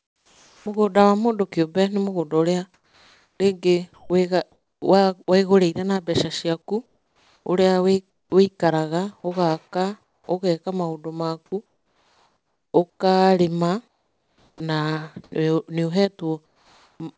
Mũgũnda wa mũndũ kĩũmbe nĩ mũgũnda ũrĩa rĩngĩ wĩgũrĩire na mbeca ciaku, ũrĩa wũikaraga, ũgaka, ũgeka maũndũ maku, ũkarĩma ma nĩ ũhetwo